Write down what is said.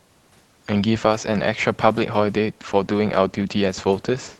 and give us an extra public holiday for doing our duty as voters